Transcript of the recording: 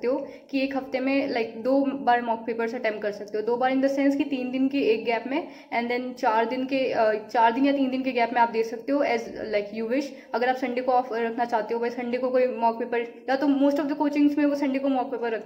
हो कि एक हफ्ते में लाइक like, दो बार मॉक पेपर्स अटैम्प्ट कर सकते हो दो बार इन द सेंस कि तीन दिन के एक गैप में एंड देन चार दिन के चार दिन या तीन दिन के गैप में आप दे सकते हो एज लाइक यू विश अगर आप संडे को ऑफ रखना चाहते हो भाई संडे को कोई मॉक पेपर या तो मोस्ट ऑफ द कोचिंग्स में वो संडे को मॉक पेपर